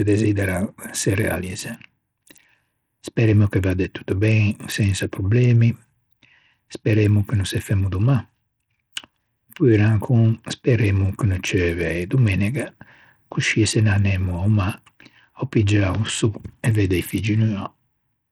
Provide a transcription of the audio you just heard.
desideran se realizzen. Speremmo che vadde tutto ben, sensa problemi, speremmo che no se femmo do mâ opure speremmo che no ceuve domenega coscì se n'anemmo a-o mâ à piggiâ o sô e vedde i figgi neuâ.